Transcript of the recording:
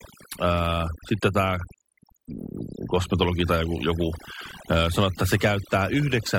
ää, sitten tämä mm, kosmetologi tai joku, joku sanoi, että se käyttää yhdeksän